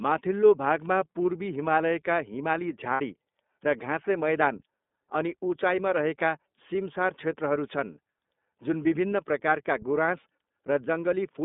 माथिल्लो भागमा पूर्वी हिमालयका हिमाली झाडी र घाँसे मैदान अनि उचाइमा रहेका सिमसार क्षेत्रहरू छन्, जुन विभिन्न प्रकारका गुराँस र जङ्गली